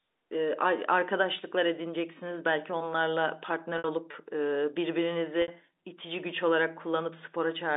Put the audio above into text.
e, a- arkadaşlıklar edineceksiniz. Belki onlarla partner olup e, birbirinizi itici güç olarak kullanıp spora